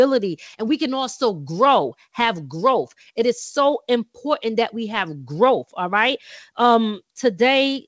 and we can also grow, have growth. It is so important that we have growth, all right? Um today